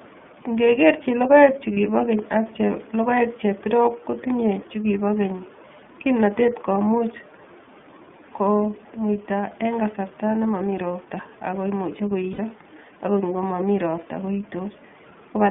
Ngekerjin logoek chu kibo keny ak logoek chepkirob kotinyo chukibo keny kimnotet komuch komuita en kasarta nemomi ropta akoimuchi koiyo akot ngomomi ropta koitos, kobate